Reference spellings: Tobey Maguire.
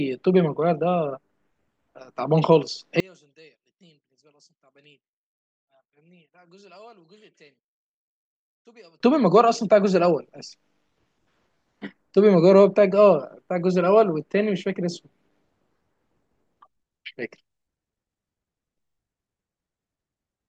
توبي ماجواير ده آه، تعبان خالص هي وزندية الاتنين بالنسبة لي اصلا تعبانين آه، فاهمني لا الجزء الاول والجزء التاني توبي توبي ماجواير اصلا بتاع الجزء الاول اسف، توبي ماجواير هو بتاع اه بتاع الجزء الاول والتاني مش فاكر اسمه مش فاكر